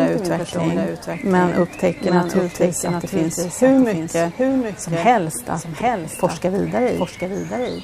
i min personliga utveckling men upptäcker naturligtvis att det finns hur mycket som helst att forska vidare i.